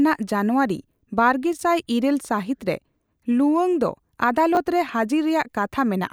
ᱟᱱᱟᱜ ᱡᱟᱱᱩᱣᱟᱨᱤ, ᱵᱟᱨᱜᱮᱥᱟᱭ ᱤᱨᱟᱹᱞ ᱢᱟᱹᱦᱤᱛ ᱨᱮ ᱞᱩᱳᱝ ᱫᱚ ᱟᱫᱟᱞᱚᱛ ᱨᱮ ᱦᱟᱹᱡᱤᱨ ᱨᱮᱭᱟᱜ ᱠᱟᱛᱷᱟ ᱢᱮᱱᱟᱜᱼᱟ